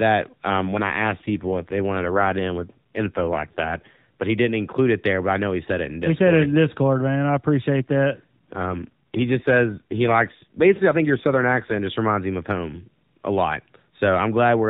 that um, when I asked people if they wanted to ride in with info like that, but he didn't include it there, but I know he said it in Discord. He said it in Discord, man. I appreciate that. Um, he just says he likes, basically, I think your southern accent just reminds him of home a lot. So I'm glad we're